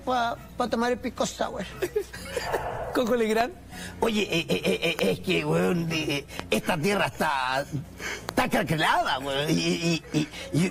para pa tomar el pico sour. le Oye, eh, eh, eh, es que, güey, esta tierra está, está craquelada y,